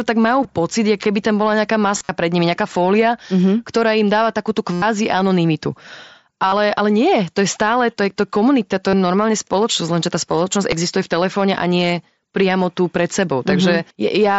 tak majú pocit, keby tam bola nejaká maska pred nimi, nejaká fólia, uh-huh. ktorá im dáva takúto kvázi anonymitu. Ale, ale nie, to je stále, to je to komunita, to je normálne spoločnosť, lenže tá spoločnosť existuje v telefóne a nie priamo tu pred sebou. Mhm. Takže mm-hmm. ja,